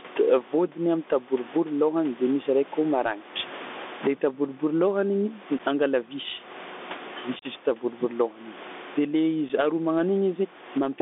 t- vôdiny am'taboribory lôhany de misy araiky kôa marangitry; le taboribory lôhany igny angalà visy visy izy taboribory lôhany igny de le izy aroa magnano igny izy